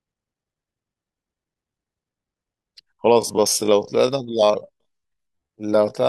خلاص بس لو طلعنا بالع... لو طلعنا